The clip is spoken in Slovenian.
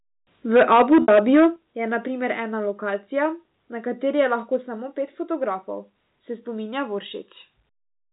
V Abu Dabiju je na primer ena lokacija, na kateri je lahko samo pet fotografov, se spominja Voršič.